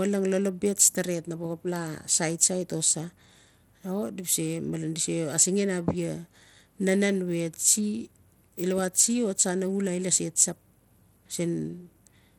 malang lolobet steret na ba xap la sait sait o sa o di ba se malen di se asingen abia nanen we tsi ilawa tsi o tsana uul illa se tsap sin